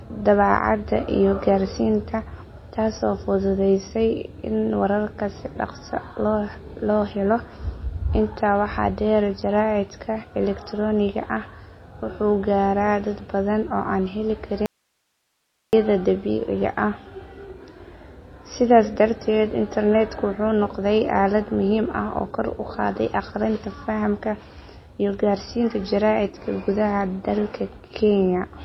daabacaadda iyo gaarsiinta taasoo fududeysay in wararka si dhakhso leh loo helo. Intaa waxaa dheer jaraa’idka elektarooniga ah wuxuu gaaraa dad badan oo aan heli karin noocyadii daabacan. Sidaas darteed internetku wuxuu noqday aalad muhiim ah oo kor u qaadday akhrinta, fahamka, iyo gaarsiinta jaraa’idka gudaha dalka kenya.